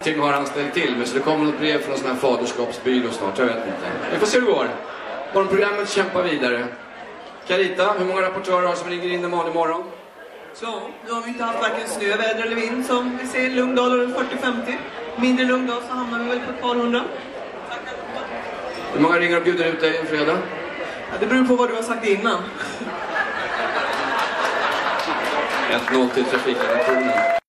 någonting har han ställt till med så det kommer något brev från en sån här faderskapsbyrå snart, jag vet inte. Vi får se hur det går. Morgonprogrammet kämpar vidare. Carita, hur många rapportörer har som ringer in imorgon? imorgon? Så, nu har vi inte haft varken snö, väder eller vind som vi ser i Lugndal runt 40-50. Mindre Lugndal så hamnar vi väl på ett par hundra. Tack allihopa. Hur många ringer och bjuder ut dig en fredag? Ja, det beror på vad du har sagt innan. 1-0 till Trafikredaktionen.